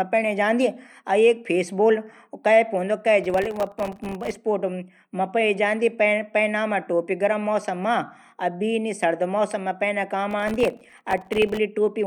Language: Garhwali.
पैहने जांदी। एक फेसबॉल टोपी हूदी। व स्पोर्ट्स मा पहने जांदी। पैनामा टोपी गर्म मौसम मा। बीनस टोपी सर्द मौसम मा। ट्रीबली टॉपी